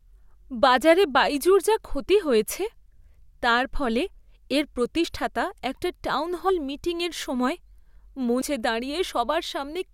বাজারে বাইজু'র যা ক্ষতি হয়েছে তার ফলে এর প্রতিষ্ঠাতা একটা টাউনহল মিটিংয়ের সময় মঞ্চে দাঁড়িয়ে সবার সামনে